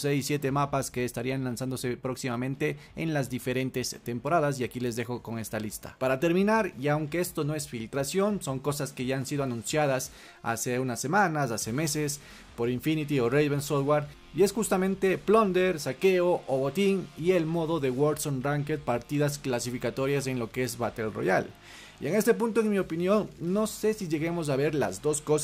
6, 7 mapas que estarían lanzándose próximamente en las diferentes temporadas y aquí les dejo con esta lista. Para terminar, y aunque esto no es filtración, son son cosas que ya han sido anunciadas hace unas semanas, hace meses, por Infinity o Raven Software, y es justamente plunder, saqueo o botín y el modo de on Ranked partidas clasificatorias en lo que es Battle Royale. Y en este punto, en mi opinión, no sé si lleguemos a ver las dos cosas